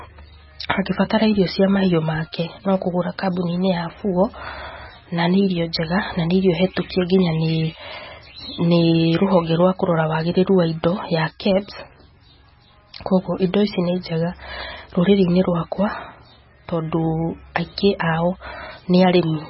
angĩbatara irio cia mahiũ make, no kũgũra kambuni-inĩ ya Fugo, na nĩ irio njega, na nĩ irio hetũkie nginya nĩ nĩ rũhonge rwa kũrora wagĩrĩru wa indo, ya KEBS, kwoguo indo ici nĩ njega rũriri-inĩ rwakwa, tondũ aingĩ ao nĩ arĩmi